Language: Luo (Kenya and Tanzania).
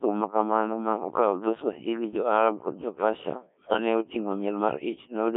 thum ma kamago, ma okawo dho Swahili, Jo-Arab kod Jo-Persia ma ne oting’o miel mar ich, ne